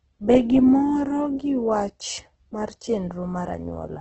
Be giromo gi wach mar chenro mar anyuola